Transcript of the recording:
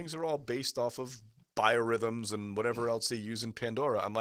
things are all based off of biorhythms and whatever mm. else they use in Pandora. I'm